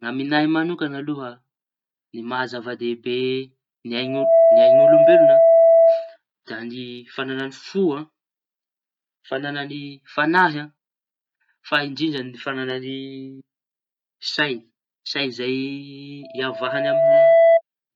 Amiña mañokana aloha ny maha zava dehibe ny ain'olombeloña da ny fañana fo, fañany fañahy, fa indrindra ny fañanany say. Say izay hiavahañy amiñy